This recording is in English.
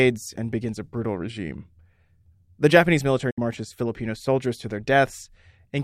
invades and begins a brutal regime. The Japanese military marches Filipino soldiers to their deaths,